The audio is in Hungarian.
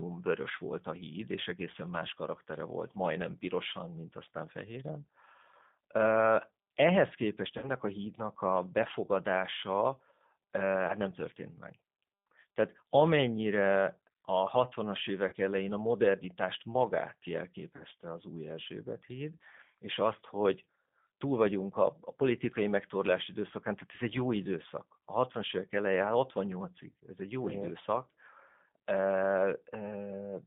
vörös volt a híd, és egészen más karaktere volt, majdnem pirosan, mint aztán fehéren. Ehhez képest ennek a hídnak a befogadása hát nem történt meg. Tehát amennyire a 60-as évek elején a modernitást magát jelképezte az új Erzsébet híd, és azt, hogy túl vagyunk a, a politikai megtorlás időszakán, tehát ez egy jó időszak. A 60-as évek eleje, 68-ig, hát ez egy jó Igen. időszak. E, e,